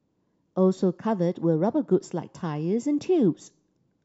also covered were rubber goods like tyres and tubes